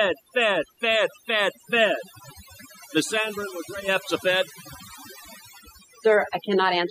Fed, Fed, Fed, Fed, Fed. Ms. Sanborn, was Ray Epps a Fed? Sir, I cannot answer